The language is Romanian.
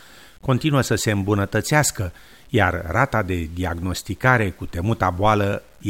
continuă să se îmbunătățească, iar rata de diagnosticare cu temuta boală